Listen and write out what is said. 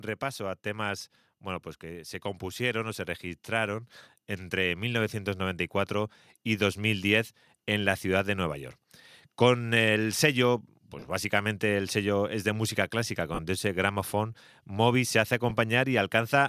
repaso a temas, bueno, pues que se compusieron o se registraron entre 1994 y 2010 en la ciudad de Nueva York. Con el sello pues básicamente el sello es de música clásica con ese Gramophone, Moby se hace acompañar y alcanza